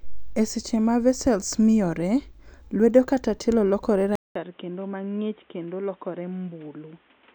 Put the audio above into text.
E seche ma vessels miyore,,lwedo kata tielo lokore rachar kendo mang'ich kendo lokore mbulu.